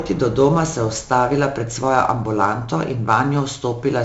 do doma se je ustavila pred svojo ambulanto in vanjo vstopila